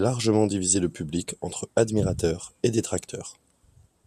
largement divisé le public entre admirateurs et détracteurs.